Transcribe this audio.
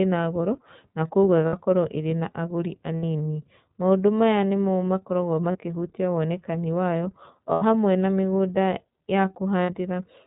na goro, na kũguo ĩgakorwo ĩrĩ na agũri anini. Maũndũ maya nĩmo makoragwo makĩhutia wonekani wayo, o hamwe na mĩgũnda ya kũhandĩra.